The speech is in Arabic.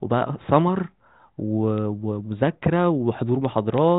وبقى سمر ومذاكرة وحضور محاضرات